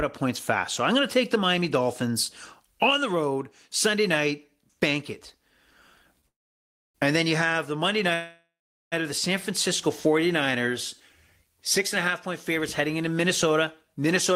up points fast. So I'm going to take the Miami Dolphins on the road Sunday night, bank it. And then you have the Monday night of the San Francisco 49ers, six and a half point favorites heading into Minnesota. Minnesota